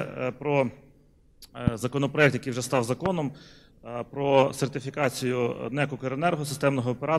про законопроект, який вже став законом. Про сертифікацію НЕКУ Керенерго системного оператора